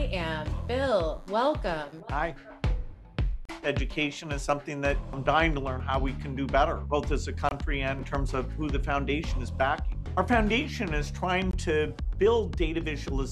am. Bill, welcome. Hi. Education is something that I'm dying to learn how we can do better, both as a country and in terms of who the foundation is backing. Our foundation is trying to build data